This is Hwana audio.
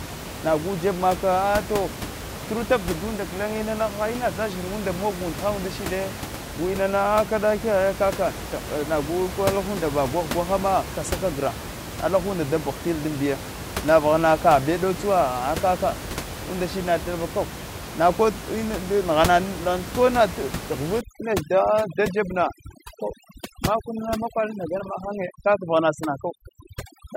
nagu jeb maka aa to tiutabocxh dadaunda gulanye inana hant inadzas hurwa mog umlache shite gu mana kada kaghe kaka tab nafgu ko alahunda vaguleh ghkehhama kasaka gra alahunda da pagh tile damdiys nauaghama kagh bewo dotsuwa aa'a kake umlashutans bako nako ko naghvat nache kag nech dajebna ko maknana makwa